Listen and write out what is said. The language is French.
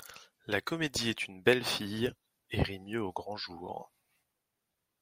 La comédie Est une belle fille, et rit mieux au grand jour.